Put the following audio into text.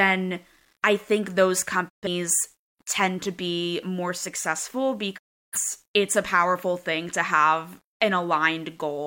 then I think those companies tend to be more successful because it's a powerful thing to have an aligned goal.